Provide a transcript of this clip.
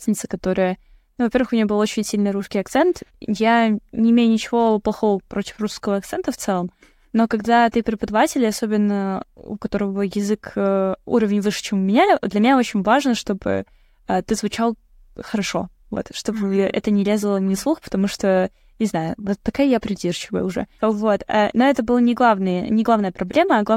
которая ну, во-первых, у нее был очень сильный русский акцент. Я не имею ничего плохого против русского акцента в целом, но когда ты преподаватель, особенно у которого язык э, уровень выше, чем у меня, для меня очень важно, чтобы э, ты звучал хорошо. Вот, чтобы mm-hmm. это не резало мне слух, потому что, не знаю, вот такая я придирчивая уже. Вот. Э, но это была не, главная, не главная проблема, а